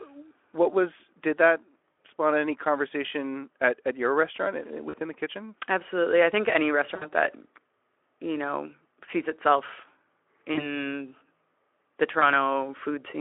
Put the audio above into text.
What was did that spawn any conversation at at your restaurant uh, within the kitchen? Absolutely. I think any restaurant that you know sees itself in the Toronto food scene,